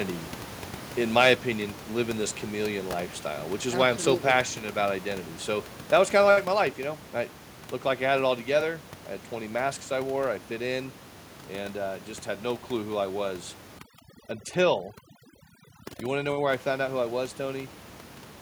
in my opinion, living this chameleon lifestyle, which is Absolutely. why I'm so passionate about identity. So that was kind of like my life, you know, I looked like I had it all together. I had 20 masks I wore, I fit in, and uh, just had no clue who I was until you want to know where I found out who I was, Tony?